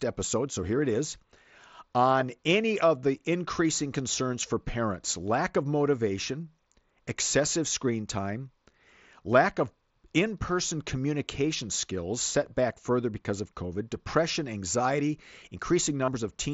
episode, so here it is, on any of the increasing concerns for parents lack of motivation, excessive screen time, lack of in person communication skills set back further because of COVID, depression, anxiety, increasing numbers of teens